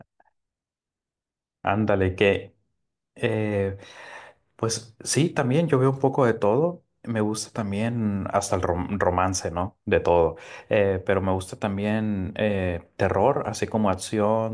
ándale, que eh, pues sí, también yo veo un poco de todo. Me gusta también hasta el rom- romance, ¿no? De todo. Eh, pero me gusta también eh, terror, así como acción,